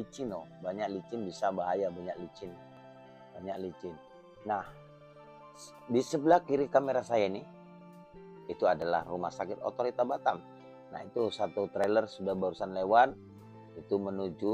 licin oh banyak licin bisa bahaya banyak licin banyak licin nah di sebelah kiri kamera saya ini itu adalah rumah sakit otorita Batam nah itu satu trailer sudah barusan lewat itu menuju